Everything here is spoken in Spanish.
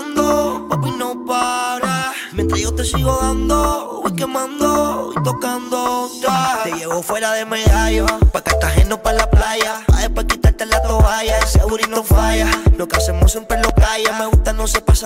gritando. Papi, no para. Mientras yo te sigo dando, voy quemando y tocando. Te llevo fuera de medallo, pa' Cartagena, pa' la playa, pa' en la toalla, el seguro no falla. Lo que hacemos siempre lo calla, me gusta, no se pasa